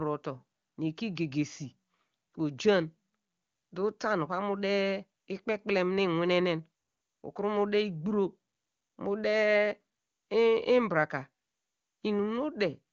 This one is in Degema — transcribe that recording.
oroto. nu eki gegesi ejan dor uta uvam mu de ikpekpilem nu lwinenen, ukuru mu de igburo mu de abraka, lnum nu ude